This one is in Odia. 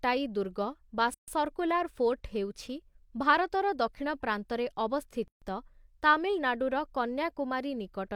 ଦୁର୍ଗ ବା 'ସର୍କୁଲାର୍‌ ଫୋର୍ଟ' ହେଉଛି ଭାରତର ଦକ୍ଷିଣ ପ୍ରାନ୍ତରେ ଅବସ୍ଥିତ ତାମିଲନାଡୁର କନ୍ୟାକୁମାରୀ ନିକଟରେ